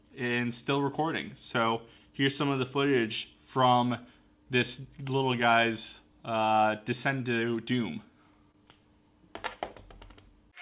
and still recording. So here's some of the footage from this little guy's uh, descent to doom.